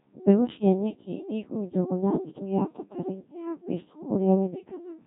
Mbegũ cia nyeki nĩihurunjagwo na nuthu ya bataraitha ya basal ũrĩa wendekanaga